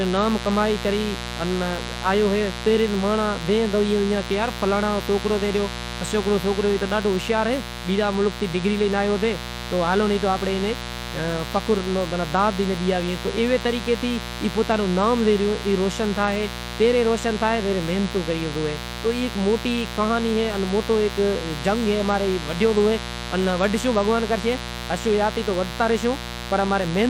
ام کمائی کری آیو اے تو مانڑو کہیں یار اشوک رو سوکرو باہرے ملک ماں تھی ڈگری لی آیو سے تو ہالو ایئے ناں فخر رو تاج ڈی آویں تو ایوے نمونے پوتاں نوں نام روشن تھے۔ ایم محنت کرنوویں